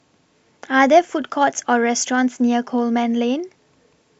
Are There Food Courts Or restaurants near Coleman Lane